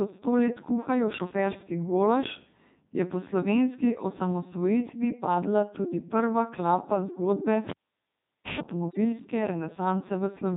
kot sto let kuhajo šoferski golaž, je po slovenski osamosvojitvi padla tudi prva klapa zgodbe avtomobilske renesanse v